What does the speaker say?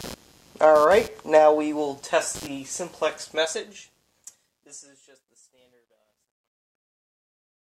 Alright, now we will test the simplex message. This is just the standard uh, simplex voice evac message,